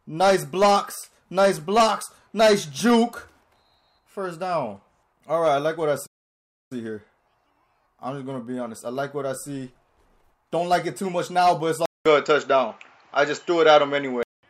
Nice blocks, nice blocks, nice juke. First down. All right, I like what I see here. I'm just gonna be honest. I like what I see. Don't like it too much now, but it's all good. Touchdown. I just threw it at him anyway.